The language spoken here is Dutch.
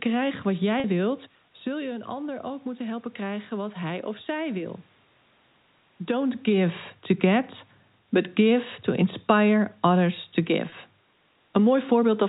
krijgen wat jij wilt, zul je een ander ook moeten helpen krijgen wat hij of zij wil. Don't give to get, but give to inspire others to give. Een mooi voorbeeld